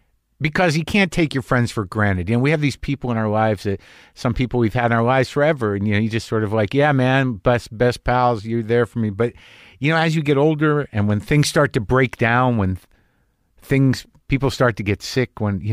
because you can't take your friends for granted. You know, we have these people in our lives that some people we've had in our lives forever, and you know, you just sort of like, yeah, man, best best pals, you're there for me. But you know, as you get older, and when things start to break down, when things people start to get sick, when you